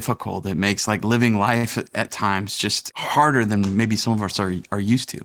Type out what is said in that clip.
difficult. It makes like living life at times just harder than maybe some of us are are used to.